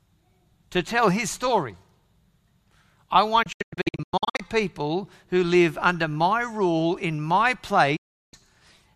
to tell his story. I want you to be my people who live under my rule in my place